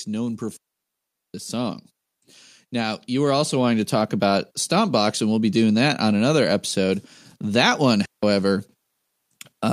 known performances this song. Now, you were also wanting to talk about Stompbox, and we'll be doing that on another episode. That one, however,